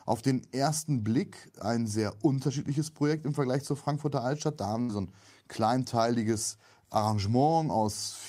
Auf den ersten Blick ein sehr unterschiedliches Projekt im Vergleich zur Frankfurter Altstadt. Da haben sie so ein kleinteiliges Arrangement aus